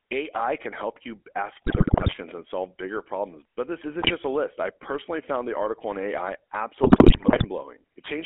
AI can help you ask better questions and solve bigger problems. But this isn't just a list. I personally found the article on AI absolutely mind blowing. It changed